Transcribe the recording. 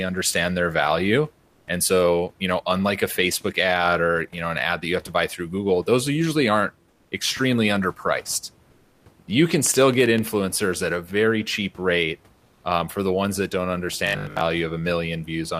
understand their value. And so, you know, unlike a Facebook ad or, you know, an ad that you have to buy through Google, those usually aren't extremely underpriced. You can still get influencers at a very cheap rate um, for the ones that don't understand the value of a million views on